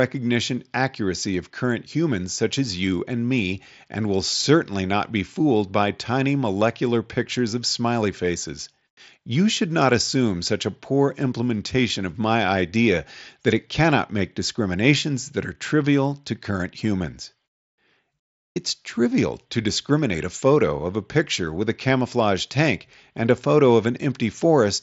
recognition accuracy of current humans such as you and me, and will certainly not be fooled by tiny molecular pictures of smiley faces. You should not assume such a poor implementation of my idea that it cannot make discriminations that are trivial to current humans. It's trivial to discriminate a photo of a picture with a camouflage tank and a photo of an empty forest